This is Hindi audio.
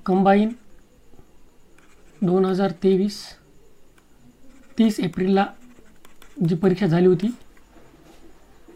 कंबाइन दोन हजार तेवीस तीस एप्रिलला जी परीक्षा झाली होती